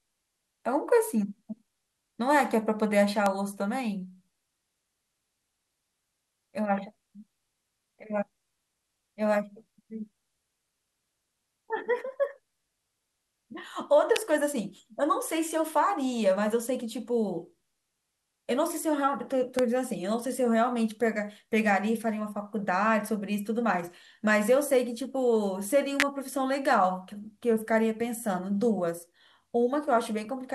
É uma coisa assim. Não é que é para poder achar osso também? Eu acho. Eu acho. Eu acho. Outras coisas assim. Eu não sei se eu faria, mas eu sei que, tipo. Eu não sei se eu realmente. Tô, tô dizendo assim. Eu não sei se eu realmente pega, pegaria e faria uma faculdade sobre isso e tudo mais. Mas eu sei que, tipo. Seria uma profissão legal. Que, que eu ficaria pensando. Duas. Uma que eu acho bem